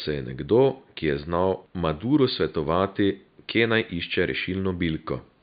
se je nekdo, ki je znal Maduru svetovati, kje naj išče rešilno bilko.